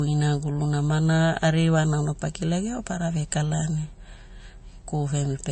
inagulu namana aririwana auna pakilagia wa parave kala ne geku family